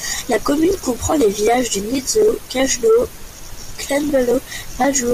La commune comprend les villages de Neetzow, Kagenow, Klein Below, Padderow